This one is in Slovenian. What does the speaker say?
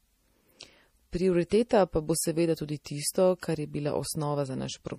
Prioriteta pa bo seveda tudi tisto, kar je bila osnova za naš